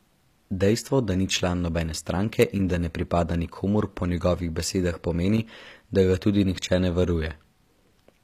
Dejstvo, da ni član nobene stranke in da ne pripada nikomur, po njegovih besedah pomeni, da ga tudi nihče ne varuje.